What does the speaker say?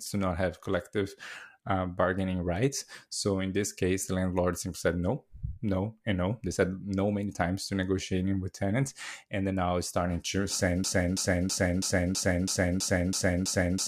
do not have collective uh, bargaining rights. So in this case, the landlord simply said no, no, and no. They said no many times to negotiating with tenants, and then now starting to send